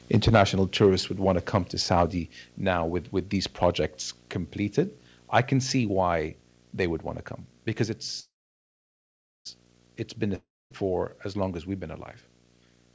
international tourists would want to come to Saudi now with, with these projects completed. I can see why they would want to come because it's it's been a for as long as we've been alive.